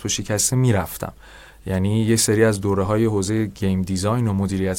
به شکسته میرفتم یعنی یه سری از دوره های حوزه گیم دیزاین و مدیریت